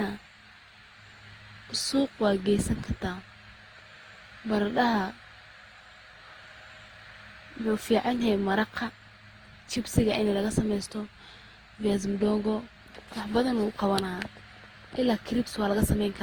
suq waa geysan karta, baradhada wuxuu ufican yehe maraqa chibsiga ini laga sameeysto, viazi madogo, wax badan uu qabana ila crips waa laga